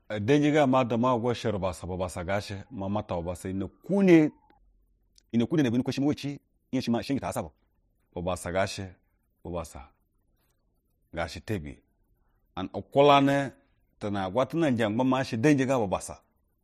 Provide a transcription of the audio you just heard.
Edenji ga ama duma hwuyɛ go shɛ rubassa ngaa shɛ umamata bubassa iyi nɛ kuune. Iyi nɛ kwune ne egwunukwoshi mu uwa ci, nhenshi usheyinji to zasa ba o bubassa ngaa shɛ. Bubassa ngaa shɛ tebiye and nkwulanɛ tu na agwatana njɛ ma gbaa nshɛ denji ga bubassa.